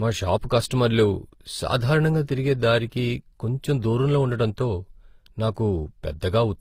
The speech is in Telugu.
మా షాపు కస్టమర్లు సాధారణంగా తిరిగే దారికి కొంచెం దూరంలో ఉండడంతో నాకు పెద్దగా